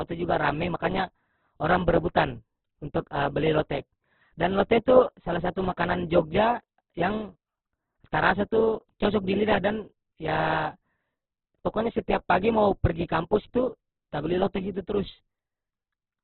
lotek juga rame makanya orang berebutan untuk beli beli lotek dan lote tu salah satu makanan jogja yang ta rasa tu cocok di lida dan ya pokonya setiap pagi mau pergi kampus tu ta beli lotek situ trus